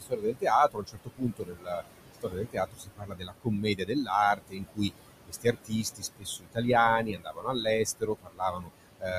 storia del teatro, a un certo punto nella storia del teatro si parla della commedia dell'arte, in cui questi artisti, spesso italiani, andavano all'estero, parlavano eh,